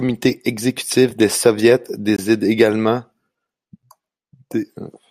comité exécutif des soviets décide également d'.